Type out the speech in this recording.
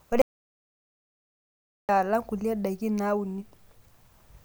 Keeta alang' kulie daiki naauni.